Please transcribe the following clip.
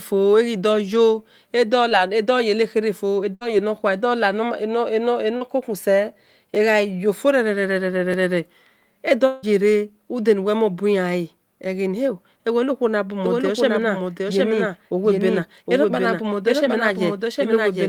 fo enokhua bhi eno khere se edho yi ene ude nuwe bui yan le ewe eni okhu one bui yan ude eni okpiana bume de oleshie mhe na yi eno webe na